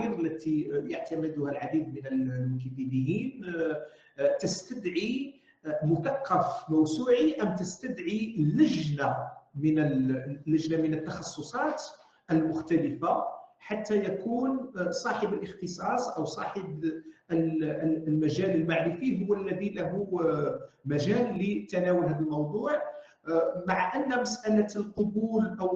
التي يعتمدها العديد من الويكيبيديين آه، آه، تستدعي مثقف موسوعي ام تستدعي لجنه من لجنه من التخصصات المختلفه حتى يكون صاحب الاختصاص او صاحب المجال المعرفي هو الذي له مجال لتناول هذا الموضوع مع ان مساله القبول او